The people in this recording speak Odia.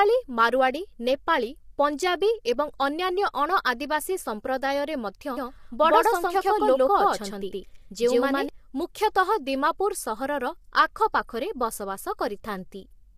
ମାରୱାଡ଼ି, ନେପାଳୀ, ପଞ୍ଜାବୀ ଏବଂ ଅନ୍ୟାନ୍ୟ ଅଣଆଦିବାସୀ ସମ୍ପ୍ରଦାୟରେ ମଧ୍ୟ ବଡ଼ ସଂଖ୍ୟକ ଲୋକ ଅଛନ୍ତି, ଯେଉଁମାନେ ମୁଖ୍ୟତଃ ଦିମାପୁର ସହରର ଆଖପାଖରେ ବସବାସ କରିଥାନ୍ତି ।